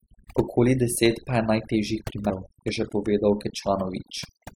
Okoli deset pa je najtežjih primerov, je še povedal Kečanović.